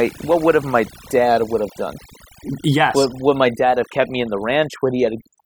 what would have my dad would have done? Yes. Would, would my dad have kept me in the ranch? Would he have